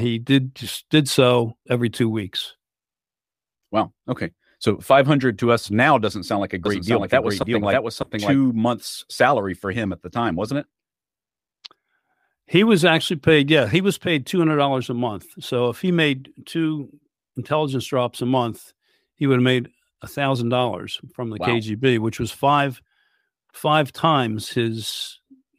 he did did so every two weeks. Wow. Okay. So 500 to us now doesn't sound like a great deal, but that was something like two months' salary for him at the time, wasn't it? He was actually paid, yeah, he was paid $200 a month. So if he made two intelligence drops a month, he would have made a thousand dollars from the wow. KGB, which was five five times his